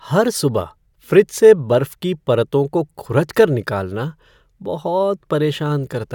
हर सुबह फ़्रिज से बर्फ की परतों को खुरच कर निकालना बहुत परेशान करता